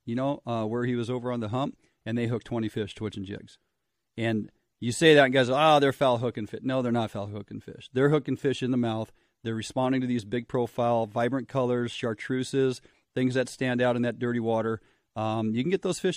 you know, uh, where he was over on the hump, and they hooked 20 fish, twitching and jigs. And you say that, and guys, ah, oh, they're foul hooking fish. No, they're not foul hooking fish. They're hooking fish in the mouth. They're responding to these big profile, vibrant colors, chartreuses, things that stand out in that dirty water. Um, you can get those fish